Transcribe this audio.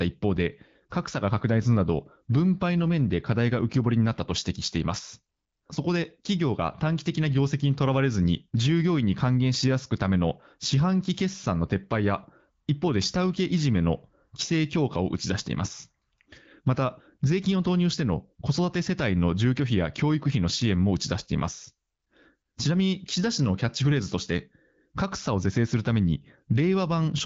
た一方で、格差が拡大するなど、分配の面で課題が浮き彫りになったと指摘しています。そこで企業が短期的な業績にとらわれずに従業員に還元しやすくための四半期決算の撤廃や、一方で下請けいじめの規制強化を打ち出しています。また、税金を投入しての子育て世帯の住居費や教育費の支援も打ち出しています。ちなみに、岸田氏のキャッチフレーズとして、格差を是正するために、令和版所